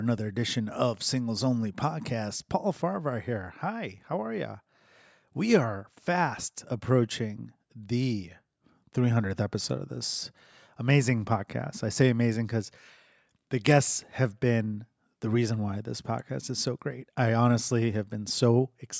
another edition of Singles Only Podcast. Paul Farvar here. Hi, how are ya? We are fast approaching the 300th episode of this amazing podcast. I say amazing because the guests have been the reason why this podcast is so great. I honestly have been so